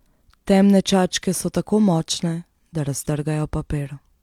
Temne čačke so tako močne, da raztrgajo papir.